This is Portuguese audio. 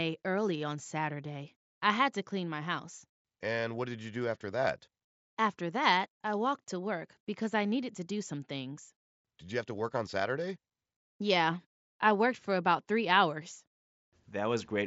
day early on Saturday. I had to clean my house. And what did you do after that? After that, I walked to work because I needed to do some things. Did you have to work on Saturday? Yeah, I worked for about three hours. That was great,